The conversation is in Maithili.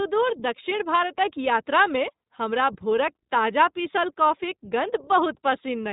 सुदूर दक्षिण भारतक यात्रा में हमरा भोरक ताजा पीसल कॉफीक गन्ध बहुत पसिन्न